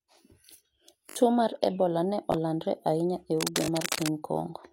tuo mar ebola ne olandore ahinya e ugwe ma piny Kongo